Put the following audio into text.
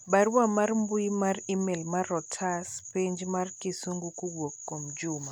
barua mar mbui mar email mar otas penj mar kisungu kowuok kuom juma